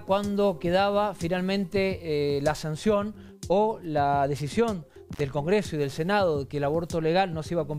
cuando quedaba finalmente eh, la sanción o la decisión del Congreso y del Senado de que el aborto legal no se iba a